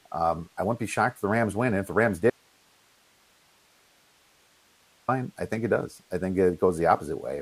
um, I wouldn't be shocked if the Rams win. And if the Rams did line? I think it does. I think it goes the opposite way